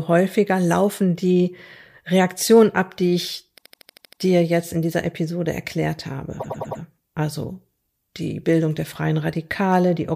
häufiger laufen die Reaktionen ab, die ich dir jetzt in dieser Episode erklärt habe. Also die Bildung der freien Radikale, die